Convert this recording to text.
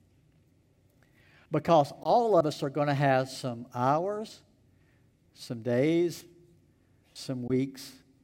Because all of us are going to have some hours, some days, some weeks,